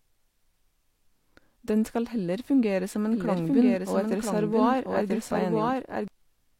Den skal heller fungere som en klangbunn, og et reservoar, er gruppa enig om.